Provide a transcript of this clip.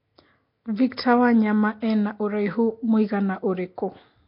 Victor Wanyama ena ũraihu mũigana ũrikũ